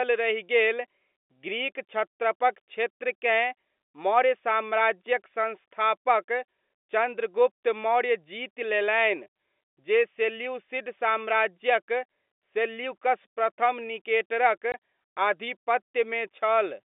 रहि गेल ग्रीक क्षत्रपक क्षेत्रकेँ मौर्य साम्राज्यक संस्थापक चन्द्रगुप्त मौर्य जीति लेलनि जे सेल्यूसिड साम्राज्यक सेल्यूकस प्रथम निकेटरक आधिपत्यमे छल।